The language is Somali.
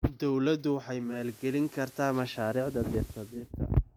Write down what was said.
Dawladdu waxay maalgelin kartaa mashaariicda dhirta dhirta.